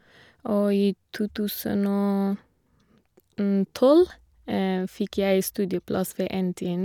Og i to tusen og tolv fikk jeg studieplass ved NTNU.